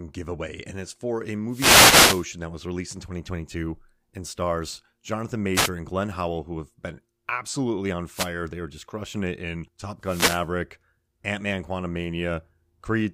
giveaway, and it's for a movie called Devotion that was released in 2022 and stars Jonathan Major and Glenn Powell, who have been absolutely on fire. They are just crushing it in Top Gun Maverick, Ant Man Quantumania, Creed